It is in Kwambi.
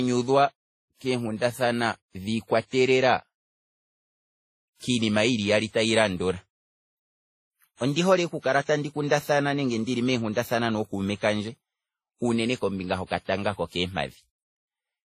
nyanyudhwa koonkundathana dhiikwatelela kiinima yili iyali tayi landula: ondi hole okula tandi kundathana nenge ndili moonkundathana nookume kandje, uunene kombinga hokatanga kokeempadhi,